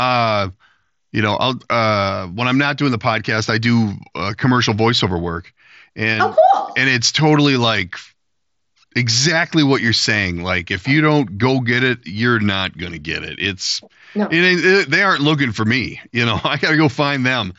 uh, you know, I'll uh, when I'm not doing the podcast, I do uh, commercial voiceover work, and oh, cool. and it's totally like exactly what you're saying. Like if you don't go get it, you're not gonna get it. It's no. it, it, they aren't looking for me. You know, I gotta go find them.